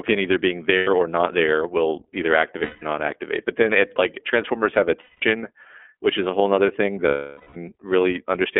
either being there or not there will either activate or not activate. But then it like transformers have attention, which is a whole other thing that even really understand